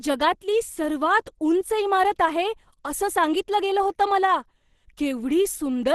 जगातली सर्वात उंच इमारत आहे असं सांगितलं गेलं होतं मला. केवढी सुंदर